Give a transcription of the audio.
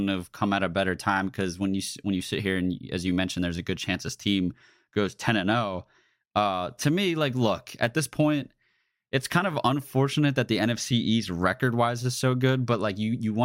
have come at a better time because when you when you sit here and as you mentioned, there's a good chance this team goes 10 and 0. Uh, to me, like, look at this point, it's kind of unfortunate that the NFC East record wise is so good, but like you you want